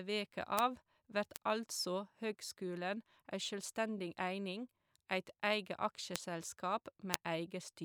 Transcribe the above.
veke av vert altså høgskulen ei sjølvstendig eining, eit eige aksjeselskap med eige